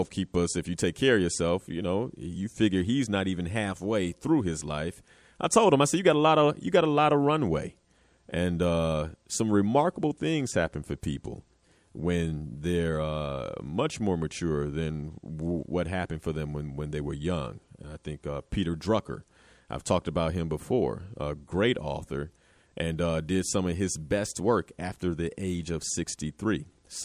keep us. If you take care of yourself, you know you figure he's not even halfway through his life. I told him, I said, you got a lot of you got a lot of runway, and uh, some remarkable things happen for people when they're uh, much more mature than w- what happened for them when, when they were young. And I think uh, Peter Drucker, I've talked about him before, a great author, and uh, did some of his best work after the age of 63.